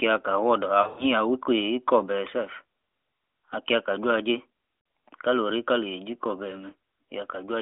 kia-ka fuordor ah-winyi yah wiki ikorbahe sef akia-ka jajei, kalori-kalieiji ikorbahe meh, kia-ka juajei